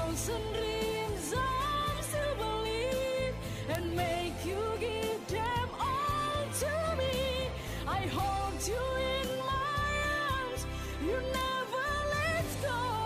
thousand